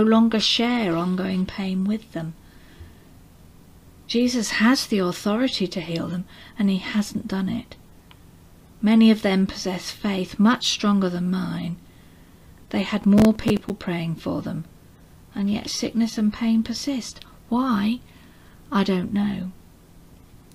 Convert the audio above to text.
longer share ongoing pain with them. Jesus has the authority to heal them and he hasn't done it. Many of them possess faith much stronger than mine, they had more people praying for them, and yet sickness and pain persist. Why? I don't know.